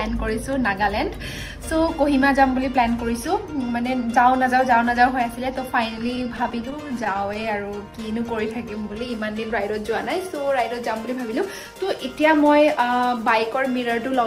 plan কৰিছোঁ নাগালেণ্ড চ' কহিমা যাম বুলি প্লেন কৰিছোঁ মানে যাওঁ নাযাওঁ যাওঁ নাযাওঁ হৈ আছিলে তো ফাইনেলি ভাবিলোঁ যাওঁৱেই আৰু কি কণ্টিনিউ কৰি থাকিম বুলি ইমান দিন ৰাইডত যোৱা নাই চ' ৰাইডত যাম বুলি ভাবিলোঁ তো এতিয়া মই বাইকৰ মিৰৰটো